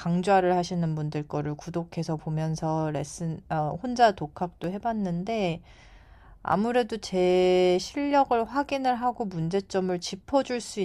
강좌를 하시는 분들 거를 구독해서 보면서 레슨, 어, 혼자 독학도 해봤는데, 아무래도 제 실력을 확인을 하고 문제점을 짚어줄 수